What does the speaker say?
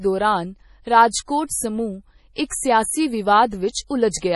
ਦੌਰਾਨ ਰਾਜਕੋਟ ਸਮੂਹ ਇੱਕ ਸਿਆਸੀ ਵਿਵਾਦ ਵਿੱਚ ਉਲਝ ਗਿਆ